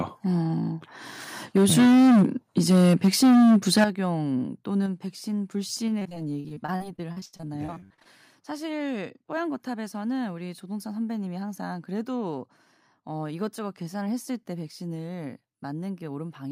음. 요즘 네. 이제 백신 부작용 또는 백신 불신에 대한 얘기 많이들 하시잖아요. 네. 사실 뽀얀거탑에서는 우리 조동찬 선배님이 항상 그래도 어 이것저것 계산을 했을 때 백신을 맞는 게 옳은